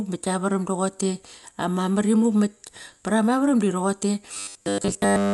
mat gia varam doqote, ama mar imuk mat, par ama varamdi roqote. Nagol kiak ama